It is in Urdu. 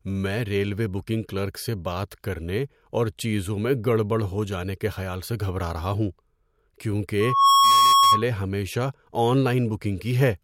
میں ریلوے بکنگ کلرک سے بات کرنے اور چیزوں میں گڑبڑ ہو جانے کے خیال سے گھبرا رہا ہوں، کیونکہ میں نے پہلے ہمیشہ آن لائن بکنگ کی ہے۔